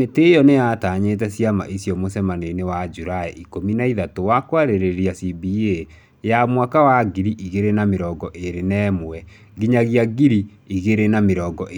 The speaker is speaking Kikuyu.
Kamĩtĩ ĩyo nĩ yatanyĩte ciama icio mũcemanio-inĩ wa Julaĩ ikũmi na ithatũ wa kwarĩrĩria CBA ya mwaka wa ngiri igĩrĩ na mĩrongo ĩrĩ na ĩmwe-ngiri igĩrĩ na mĩrongo